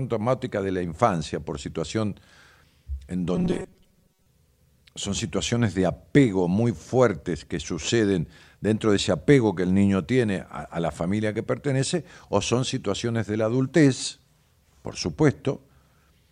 traumática de la infancia por situación en donde son situaciones de apego muy fuertes que suceden dentro de ese apego que el niño tiene a, la familia que pertenece, o son situaciones de la adultez, por supuesto,